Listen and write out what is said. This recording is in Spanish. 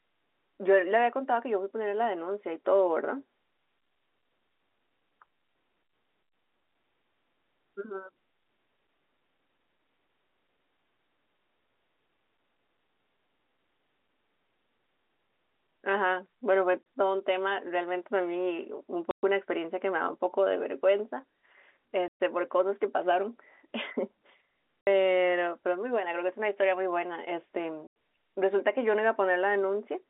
yo le había contado que yo fui a poner la denuncia y todo, ¿verdad? Ujú. Ajá, bueno, fue todo un tema, realmente también y un poco una experiencia que me da un poco de vergüenza, este, por cosas que pasaron. Pero, pero es muy buena, creo que es una historia muy buena. Este, resulta que yo no iba a poner la denuncia